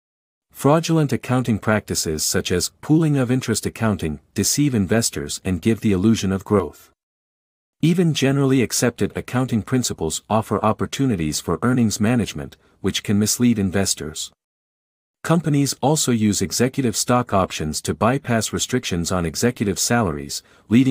Fraudulent accounting practices such as pooling of interest accounting deceive investors and give the illusion of growth. Even generally accepted accounting principles offer opportunities for earnings management, which can mislead investors. Companies also use executive stock options to bypass restrictions on executive salaries, leading